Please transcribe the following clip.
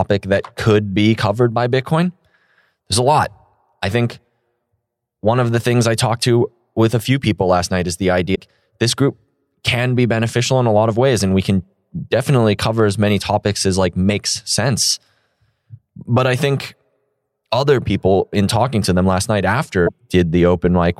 topic that could be covered by Bitcoin. There's a lot. I think one of the things I talked to with a few people last night is the idea like this group can be beneficial in a lot of ways and we can definitely cover as many topics as like makes sense. But I think other people in talking to them last night after did the open mic